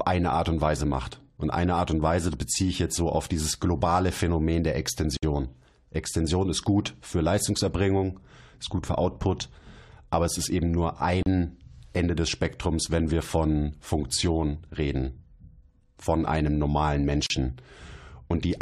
eine Art und Weise macht. Und eine Art und Weise beziehe ich jetzt so auf dieses globale Phänomen der Extension. Extension ist gut für Leistungserbringung, ist gut für Output, aber es ist eben nur ein Ende des Spektrums, wenn wir von Funktion reden, von einem normalen Menschen. Und die